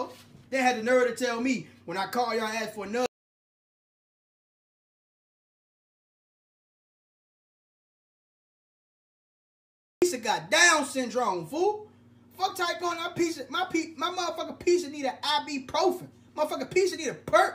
They had the nerve to tell me when I call y'all ask for another Piece of got Down syndrome, fool. Fuck type on that piece of, my pe my motherfucking piece of need an ibuprofen. Motherfucking piece of need a perk.